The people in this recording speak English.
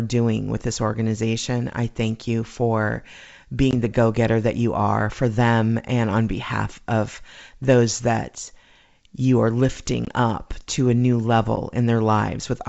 doing with this organization. I thank you for being the go getter that you are for them and on behalf of those that you are lifting up to a new level in their lives with